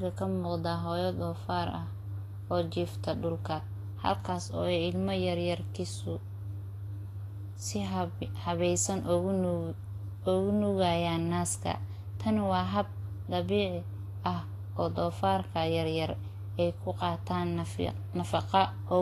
kamuqdaa hoyo donfar ah oo jifta dulka halkas oo ilma si hawesan oga nugi hayo naska tan waa hab dabici ah oo dofarka yar yar ee ku qatan nafaqo yar